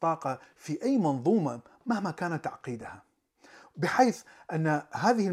الطاقة في أي منظومة مهما كان تعقيدها بحيث أن هذه